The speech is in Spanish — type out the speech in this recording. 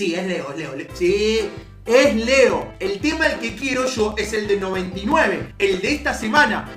sí, es Leo, es Leo, sí. Es Leo. El tema el que quiero yo es el de 99, el de esta semana.